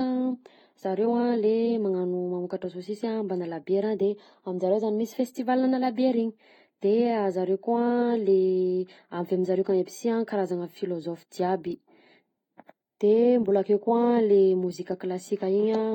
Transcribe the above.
zareo a le manano manokatra saucisse mbana labiera de aminjareo zany misy festival ana labiera iny de zareo koa le avy aminjareo aby si karazana filôzôfa jiaby de mbola akeo koa le mozika klasika iny